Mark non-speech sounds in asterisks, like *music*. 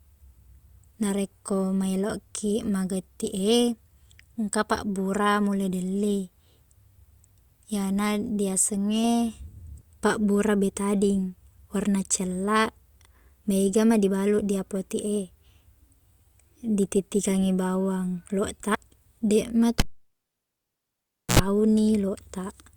*hesitation* narekko maeloqki magettiq e engka pabbura mulle dielli iyana diaseng e pabbura betading warna cellaq maega ma dibaluq di apotik e ditittikengngi bawang loqtaq deqma tu sauni loqtaq